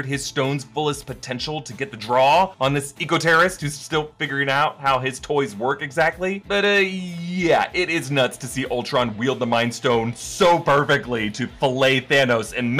his stone's fullest potential to get the draw on this eco-terrorist who's still figuring out how his toys work exactly. But uh, yeah, it is nuts to see Ultron wield the Mind Stone so perfectly to fillet Thanos and